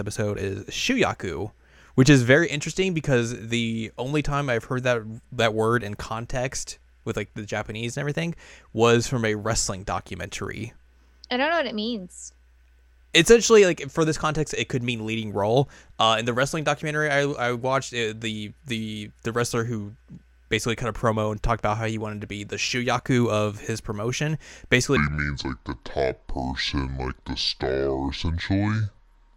episode is Shuyaku, which is very interesting because the only time I've heard that that word in context with like the Japanese and everything was from a wrestling documentary. I don't know what it means. Essentially, like for this context, it could mean leading role. Uh, in the wrestling documentary I, I watched, it, uh, the the the wrestler who basically cut a promo and talked about how he wanted to be the shuyaku of his promotion. Basically means like the top person, like the star essentially.